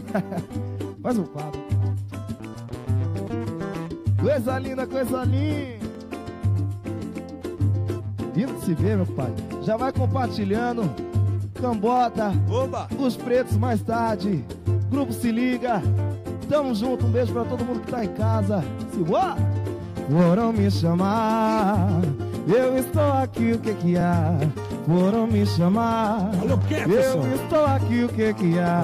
Mais um quadro. Coisa linda, coisa linda. Lindo se ver meu pai. Já vai compartilhando. Cambota. Oba. Os pretos mais tarde. Grupo se liga. Tamo junto. Um beijo pra todo mundo que tá em casa. Se Foram me chamar. Eu estou aqui, o que que há? Foram me chamar. Alô, Peterson. É, eu estou aqui, o que que há?